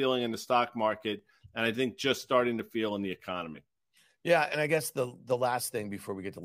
feeling in the stock market. And I think just starting to feel in the economy. Yeah, and I guess the the last thing before we get to